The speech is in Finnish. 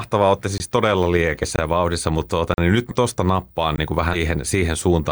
mahtavaa, olette siis todella liekeissä ja vauhdissa, mutta tuota, niin nyt mä tosta nappaan niin kuin vähän siihen, siihen suuntaan,